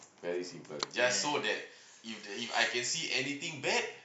very simple just so that if the I can see anything bad